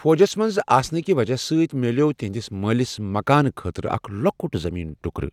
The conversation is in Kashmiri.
فوجس منٛز آسنٕکہ وجہہ سۭتۍ میلیٛوو تہنٛدِس مٲلِس مکان خٲطرٕ اکھ لۄکُٹ زمیٖن ٹکرٕ۔